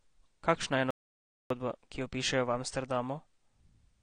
Kakšna je zgodba, ki jo pišejo v Amsterdamu?